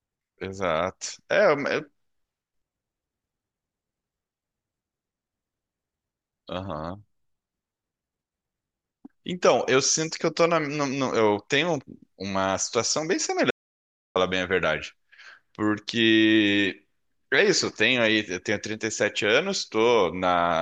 exato. É, eu- eu- Aham. Então, eu sinto que eu tô na, no- no- eu tenho uma situação bem semelhante falar bem a verdade. Porque é isso, eu tenho aí, eu tenho 37 anos, tô na,